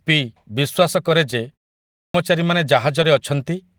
ବିଶ୍ୱାସ କରେ ଯେ କର୍ମଚାରୀମାନେ ଜାହାଜରେ ଅଛନ୍ତି